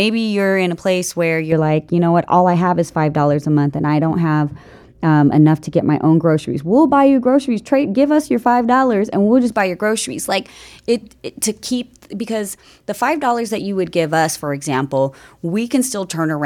maybe you're in a place where you're like, you know what, all I have is $5 a month and I don't have um, enough to get my own groceries. We'll buy you groceries. Trade, give us your five dollars, and we'll just buy your groceries. Like it, it to keep because the five dollars that you would give us, for example, we can still turn